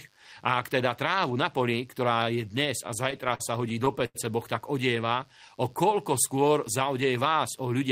A ak teda trávu na poli, ktorá je dnes a zajtra sa hodí do pece, Boh tak odieva, o koľko skôr zaodeje vás, o ľudia